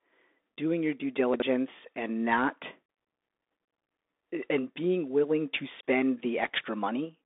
doing your due diligence and not and being willing to spend the extra money